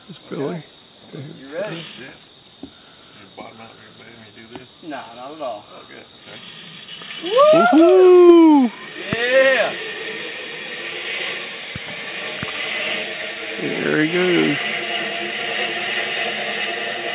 It's Billy. Okay. You ready? Yeah. You bottom out your bed when you do this? No, not at all. Okay. okay. Woo! -hoo! Yeah! There he goes.